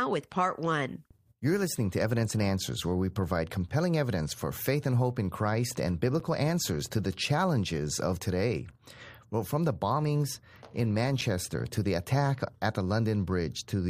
with part one. You're listening to Evidence and Answers, where we provide compelling evidence for faith and hope in Christ and biblical answers to the challenges of today. Well, from the bombings in Manchester to the attack at the London Bridge to